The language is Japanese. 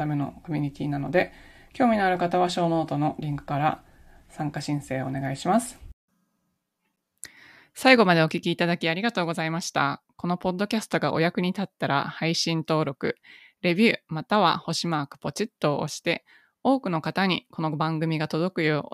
ためのコミュニティなので、興味のある方はショーノートのリンクから参加申請お願いします。最後までお聞きいただきありがとうございました。このポッドキャストがお役に立ったら配信登録、レビューまたは星マークポチッと押して多くの方にこの番組が届くよう